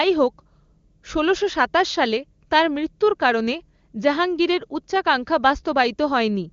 যাইহোক, ষোলো শ সাতাশ সালে তাঁর মৃত্যুর কারণে জাহাঙ্গীরের উচ্চাকাঙ্ক্ষা বাস্তবায়িত হয়নি।